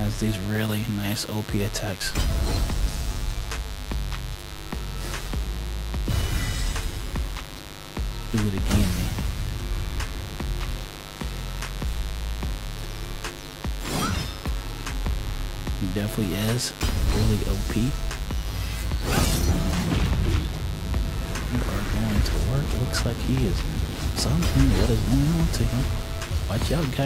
has these really nice OP attacks. Do it again, man. He definitely is really OP. You are going to work. Looks like he is something. What is going on to him? Watch out, guys!